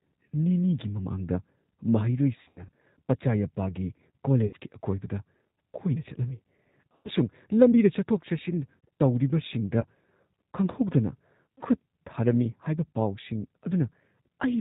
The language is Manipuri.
ꯅꯤꯅꯤꯒꯤ ꯃꯃꯥꯡꯗ ꯃꯍꯩꯔꯣꯏꯁꯤꯡꯅ ꯄꯆꯥꯏꯌꯥꯞꯄꯥꯒꯤ ꯀꯣꯂꯦꯖꯀꯤ ꯑꯀꯣꯏꯕꯗ ꯀꯣꯏꯅ ꯆꯠꯂꯝꯃꯤ ꯑꯃꯁꯨꯡ ꯂꯝꯕꯤꯗ ꯆꯠꯊꯣꯛ ꯆꯠꯁꯤꯟ ꯇꯧꯔꯤꯕꯁꯤꯡꯗ ꯈꯪꯍꯧꯗꯅ ꯈꯨꯠ ꯊꯥꯔꯝꯃꯤ ꯍꯥꯏꯕ ꯄꯥꯎꯁꯤꯡ ꯑꯗꯨꯅ ꯑꯩꯕꯨ